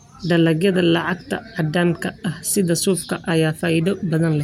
Dalagyada lacagta caddaanka ah sida suufka ayaa faa'iido badan